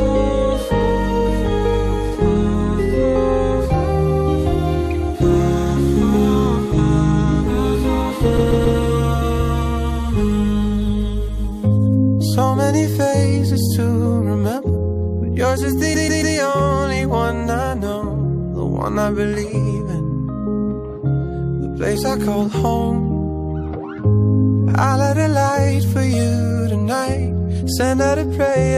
many faces to remember, but yours is the only one I know, the one I believe in, the place I call home. I light a light for you tonight, send out a prayer